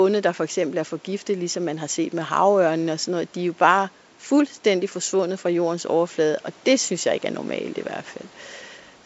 fundet, der for eksempel er forgiftet, ligesom man har set med havørnen og sådan noget. De er jo bare fuldstændig forsvundet fra jordens overflade, og det synes jeg ikke er normalt i hvert fald.